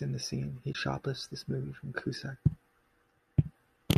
in the scene, he shoplifts this movie from Cusack.